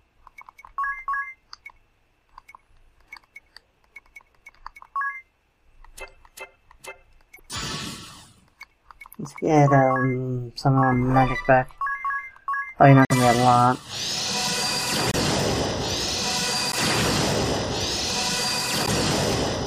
Yeah, the, um, some um, magic back. Oh, you're not gonna be a lot.